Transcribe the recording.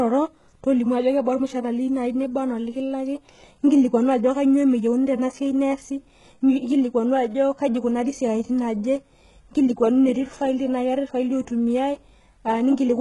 iroro , tolimu ajo kebaa ormushara liyeu nikilaki inkilikuanu ajo kanyioo meyieuni neesi tena siaai , kaji etii irfaili ,kesaaja